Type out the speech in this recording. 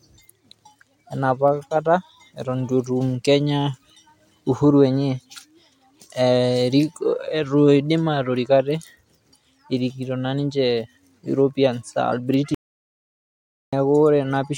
enapa kata Eton itu etum Kenya uhuru enye. Ee eitu eidim atorik ate ,erikito naa nche Europeans aa British Neaku ore ena pisha